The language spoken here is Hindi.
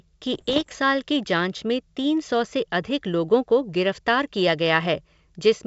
की एक साल की जाँच में तीन सौ से अधिक लोगों को गिरफ़्तार किया गया है जिसमें